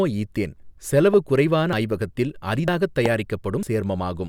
Ethane செலவு குறைவான ஆய்வகத்தில் அரிதாகத் தயாரிக்கப்படும் சேர்மமாகும்.